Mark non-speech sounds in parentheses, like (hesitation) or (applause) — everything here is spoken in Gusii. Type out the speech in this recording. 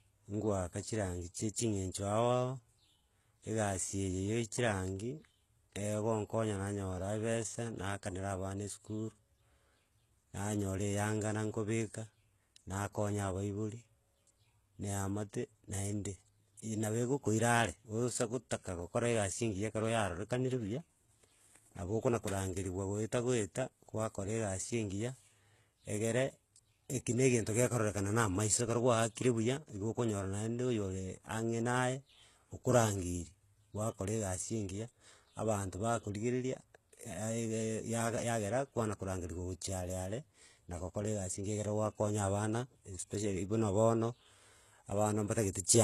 ngoaka chirangi chie ching'encho ao ao, egasi eye ya chirangi (hesitation) egonkonya nanyora ebesa naakanera abana esukuru, nanyora eyanga na nkobeka, nakonya abaibori, na eamate, naende, i nabo ogokoira are, oisa gotaka gokora egasi engiya ekero yarorekanire buya nabo okona korangeriwa goeta goeta, kwakora egasi engiya, egere ekio na egento gekororekana na amaiso ekero gwaakire buya, igo okonyora naende oyo ore ang'e naye okorangeirie. Gwakora egasi engiya, abanto bakorigereria (hesitation) yaega yaaaga yagera kwana korangeriwa gochia are are nagokora egasi engiya ekerowa gwakonya abana, especially buna bono, abana mbatagete